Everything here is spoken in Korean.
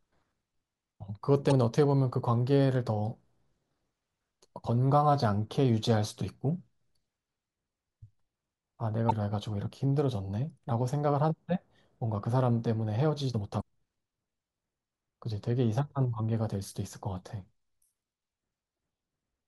어, 그것 때문에 어떻게 보면 그 관계를 더 건강하지 않게 유지할 수도 있고, 아, 내가 해가지고 이렇게 힘들어졌네? 라고 생각을 하는데, 뭔가 그 사람 때문에 헤어지지도 못하고, 그지? 되게 이상한 관계가 될 수도 있을 것 같아.